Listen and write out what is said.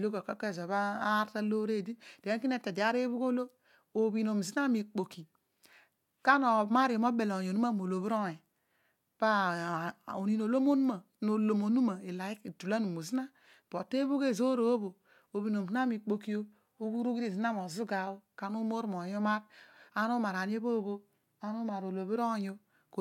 ituom na dio maar den kin elede aribhugh olo obhin nom zina mikapoki kana omaar io moobel oony onuma mo olobhir oony po oniin olom onuma no lom iliki mu zina etulan mu zina obhinom zina mi kpoki oh ughurugh zina mo zuga kana umor moon umaar ana umar ani bhobh